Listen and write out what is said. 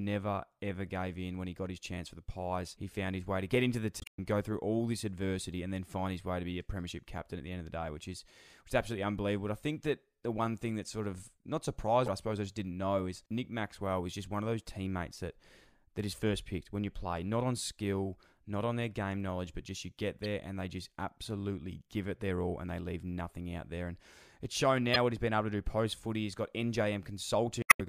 never ever gave in when he got his chance for the Pies. He found his way to get into the team go through all this adversity, and then find his way to be a premiership captain at the end of the day, which is which is absolutely unbelievable. I think that the one thing that sort of not surprised but I suppose I just didn't know is Nick Maxwell was just one of those teammates that that is first picked when you play, not on skill, not on their game knowledge, but just you get there and they just absolutely give it their all and they leave nothing out there. And it's shown now what he's been able to do post footy. He's got NJM Consulting he